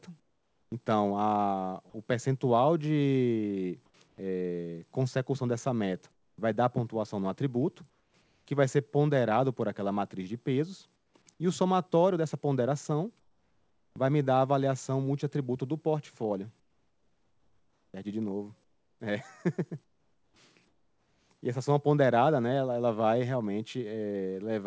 Então, a, o percentual de é, consecução dessa meta vai dar pontuação no atributo, que vai ser ponderado por aquela matriz de pesos. E o somatório dessa ponderação vai me dar a avaliação multiatributo do portfólio. Perde de novo. É. e essa soma ponderada, né, ela, ela vai realmente é, levar